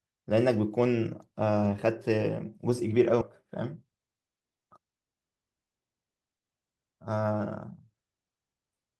لانك بتكون آه، خدت جزء كبير قوي مشترك فاهم آه،